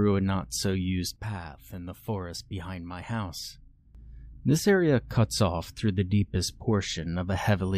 a not so used path in the forest behind my house. This area cuts off through the deepest portion of a heavily